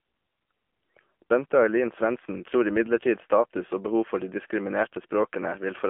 Bente Ailin Svendsen tror imidlertid status og behov for de diskriminerte språkene vil